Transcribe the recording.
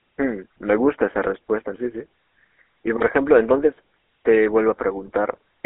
Hmm, me gusta esa respuesta, sí, sí. Y por ejemplo, entonces te vuelvo a preguntar,